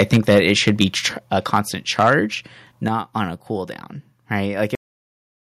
think that it should be tr- a constant charge not on a cooldown right like